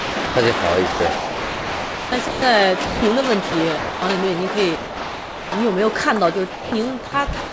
他就好一些。那现在丁宁的问题，黄领队，你可以，你有没有看到，就是丁宁他